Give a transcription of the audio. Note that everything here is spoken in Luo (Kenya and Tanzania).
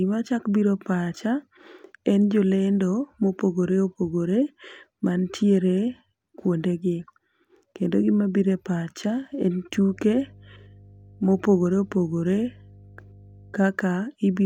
Gimachak bire pacha en jolendo mopogore opogore mantiere kuonde gi kendo gima bire pacha en tuke mopogore opogore kaka ibiro